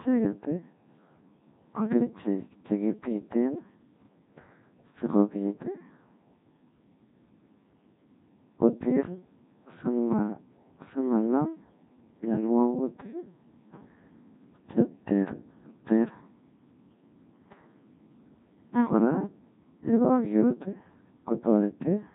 icheget ak kerichek che kipiten asikopit koter asimanam mianwogutik che terter. Ak kora ko kakerut ko tareti